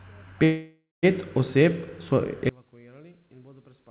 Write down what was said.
Pet oseb so